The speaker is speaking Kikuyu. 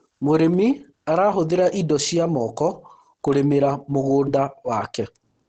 mũrĩmi arahuthira indo cia moko kũrĩmira mũgũnda wake